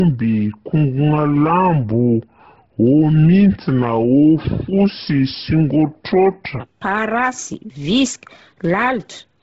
aomby, kongogna lambo, hao mintina, hao fosy, singôtrotra, parasy, visika, lalitry,